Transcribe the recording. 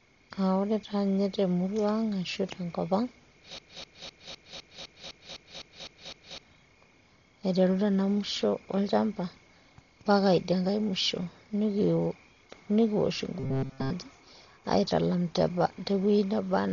ore taa ninye temurua ang ashu tenkop ang aiteru tena musho olchampa mpaka enkae musho .nikiun ingumot naaji, aitalam tewuei neba